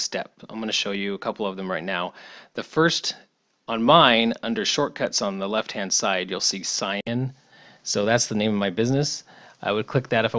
step. I'm going to show you a couple of them right now. The first on mine, under shortcuts on the left-hand side, you'll see sign in. So that's the name of my business. I would click that if I